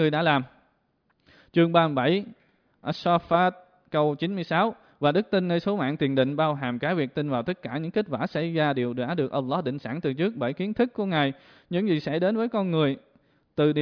người đã làm. Chương 37 As-Saffat câu 96 và đức tin nơi số mạng tiền định bao hàm cả việc tin vào tất cả những kết quả xảy ra đều đã được Allah định sẵn từ trước bởi kiến thức của Ngài. Những gì sẽ đến với con người từ